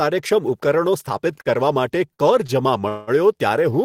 કાર્યક્ષમ ઉપકરણો સ્થાપિત કરવા માટે કર જમા મળ્યો ત્યારે હું